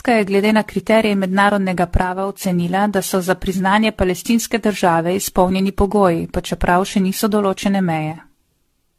je glede na kriterije mednarodnega prava ocenila, da so za priznanje palestinske države izpolnjeni pogoji, pa čeprav še niso določene meje.